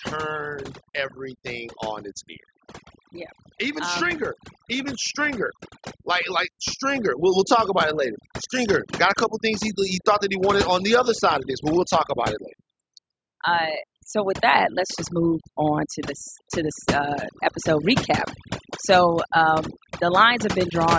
turned everything on its ear. Yeah. Even um, Stringer, even Stringer. Like, like Stringer, we'll, we'll talk about it later. Stringer got a couple things he, he thought that he wanted on the other side of things, but we'll talk about it later. Uh, so with that, let's just move on to this to this uh, episode recap. So um, the lines have been drawn